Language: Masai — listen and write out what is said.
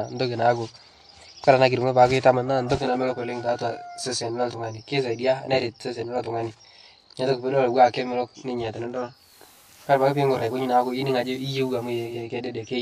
nitoki naa aku. Ore ena kirng'o pakutamanaa naa entoki namelok oleng' tiatua sesen loo ltung'ani. Keisaidia neret osesen lilo tung'ani. Neitoki naa aku kemelok tenidol. Ore apake peng'or akojin neeku iyeu amu kededek